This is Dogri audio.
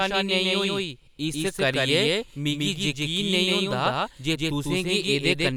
परेशानी नेईं होई, इस करियै मिगी जकीन नेईं होंदा जे तुसें गी एह्दे